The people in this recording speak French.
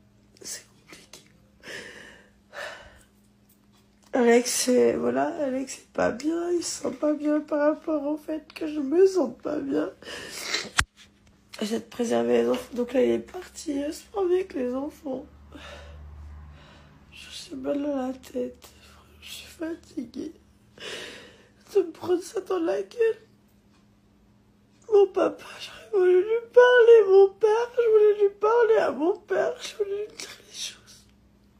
C'est compliqué. Alex, voilà, Alex est pas bien, il se sent pas bien par rapport au fait que je me sente pas bien j'ai de préserver les enfants. Donc là, il est parti se promener avec les enfants. Je suis mal dans la tête. Je suis fatiguée. De me prendre ça dans la gueule. Mon papa, j'aurais voulu lui parler, mon père. Je voulais lui parler à mon père. Je voulais lui dire les choses.